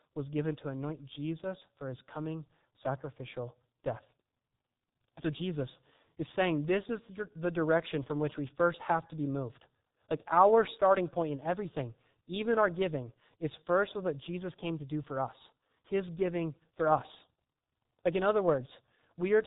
was given to anoint Jesus for his coming sacrificial death. So Jesus is saying this is the direction from which we first have to be moved. Like our starting point in everything, even our giving, is first with what Jesus came to do for us, his giving for us. Like, in other words, we are to